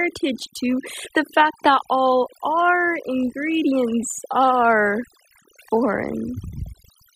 heritage to, the fact that all our ingredients are foreign.